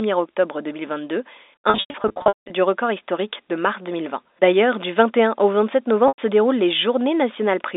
octobre 2022, un chiffre proche du record historique de mars 2020. D'ailleurs, du 21 au 27 novembre se déroulent les Journées nationales